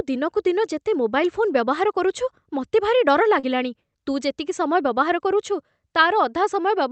ଦିନକୁ ଦିନ ଯେତେ ମୋବାଇଲ୍ ଫୋନ୍ ବ୍ୟବହାର କରୁଛୁ ମତେ ଭାରି ଡର ଲାଗିଲାଣି । ତୁ ଯେତିକି ସମୟ ବ୍ୟବହାର କରୁଛୁ , ତା'ର ଅଧା ସମୟ